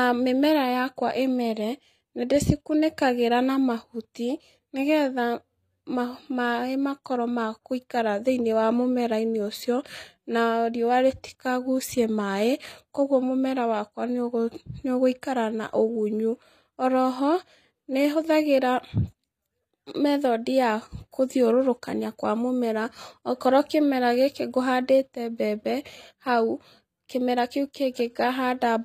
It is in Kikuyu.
mĩmera yakwa ĩmere, nĩndĩcikunĩkagĩra na mahuti, nĩgetha ma maĩ makakorwo ma kũikara thĩ-inĩ wa mũmera mũmera-inĩ ũcio, na riũa rĩtikagucie maĩ, koguo mũmera wakwa nĩũgũ nĩũgũikara na ũgunyu, oroho, nĩhũthĩraga, method ya kũthiũrũrũkana kwa mũmera, okorwo kĩmera gĩkĩ ngũhandĩte mbembe hau, kĩmera kĩu kĩngĩ ngahanda